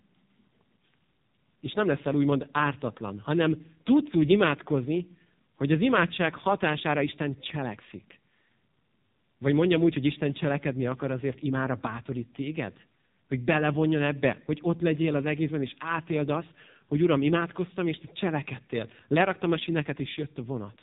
És nem leszel úgymond ártatlan, hanem tudsz úgy imádkozni, hogy az imádság hatására Isten cselekszik. Vagy mondjam úgy, hogy Isten cselekedni akar, azért imára bátorít téged? Hogy belevonjon ebbe, hogy ott legyél az egészben, és átéld azt, hogy Uram, imádkoztam, és te cselekedtél. Leraktam a sineket, és jött a vonat.